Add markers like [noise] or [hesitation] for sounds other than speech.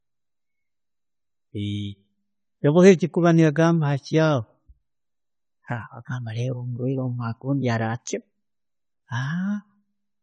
[unintelligible] [hesitation] Embwa egyo kuba negamba akairo. [hesitation] [unintelligible] gundi ogwo anakyira [hesitation]